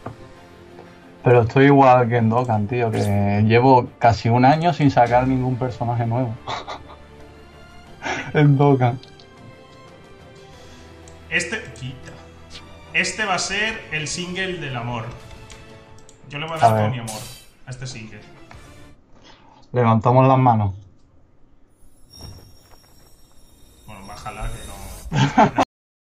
Pero estoy igual que en Dokkan, tío, que llevo casi un año sin sacar ningún personaje nuevo. en Dokkan. Este. Este va a ser el single del amor. Yo le voy a dar todo mi amor a este single. Levantamos las manos. bájala que